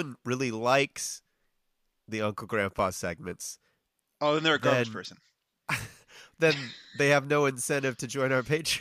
really likes the Uncle Grandpa segments, oh, then they're a garbage then, person. then they have no incentive to join our